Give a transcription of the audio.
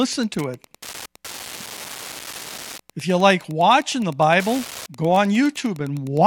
listen to it. If you like watching the Bible, go on YouTube and